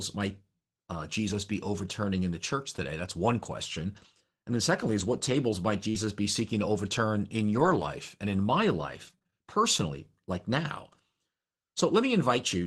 might uh, Jesus be overturning in the church today? That's one question. And then, secondly, is what tables might Jesus be seeking to overturn in your life and in my life personally, like now? So, let me invite you